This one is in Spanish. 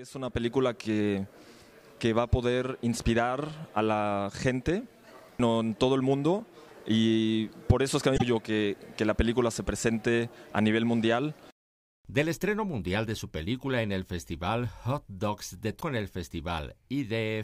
es una película que que va a poder inspirar a la gente no en todo el mundo y por eso es que a orgullo que, que la película se presente a nivel mundial. Del estreno mundial de su película en el Festival Hot Dogs de con el Festival IDFA